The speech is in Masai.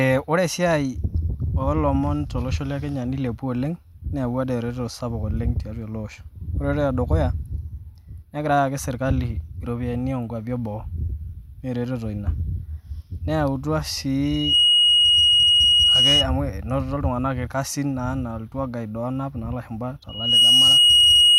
Ee ore esiai oo lomon tolosho le kenya nilepua oleng' neewua dii eretoto sapuk oleng' tiatua ele osho. Ore eretoto e dukuya, negira ayaki serkali ropiani oo nkuapi e boo nee eretoto ina. Neyautua sii ake amu inotito iltung'anak irkasin naa enaa iltour guide oonap naa ilashumba to lale le mara,